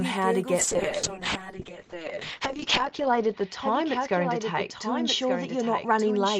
you Google searched on how to get there? Have you calculated the time it's going to take to ensure that you're not running late